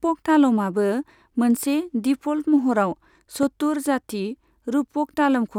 तालमआबो मोनसे डिफ'ल्ट महराव चतुर जाति रूपक तालमखौनो